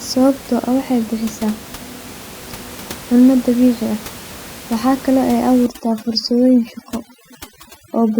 sawabto wexey bixisa cuna dabici ah oo wexey aburta fursadoyin shaqo oo